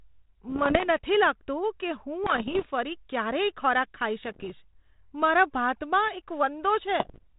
મને નથી લાગતું કે હું અહીં ફરી ક્યારેય ખોરાક ખાઈ શકીશ, મારા ભાતમાં એક વંદો છે.